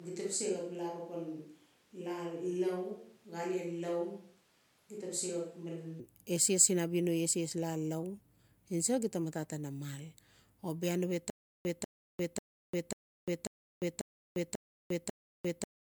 gita a se xap laa papan laa lau xale lau gita ba se xap eses sin a bia eses laa lausin sa gita matatinga mal o bia nave